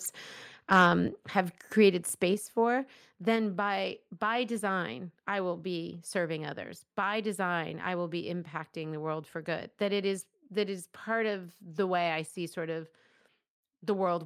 um, have created space for, then by by design, I will be serving others. By design, I will be impacting the world for good. That it is that is part of the way I see sort of the world